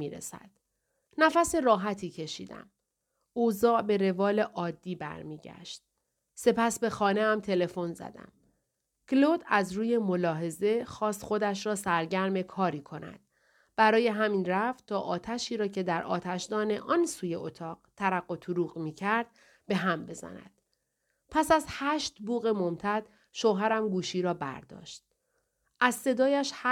می رسد. نفس راحتی کشیدم. اوضاع به روال عادی برمیگشت. سپس به خانه هم تلفن زدم. کلود از روی ملاحظه خواست خودش را سرگرم کاری کند. برای همین رفت تا آتشی را که در آتشدان آن سوی اتاق ترق و تروق می کرد به هم بزند. پس از هشت بوغ ممتد شوهرم گوشی را برداشت. از صدایش حد